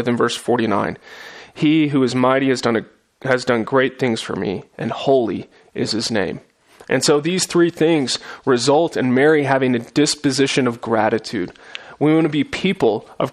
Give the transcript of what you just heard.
in verse 49 He who is mighty has done, a, has done great things for me, and holy is his name. And so these three things result in Mary having a disposition of gratitude we want to be people of